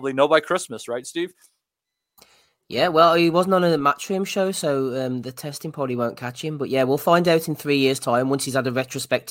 know by Christmas, right, Steve? Yeah, well, he wasn't on a matchroom show, so um, the testing probably won't catch him. But yeah, we'll find out in three years' time once he's had a retrospective